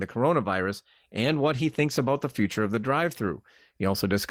the coronavirus and what he thinks about the future of the drive through. He also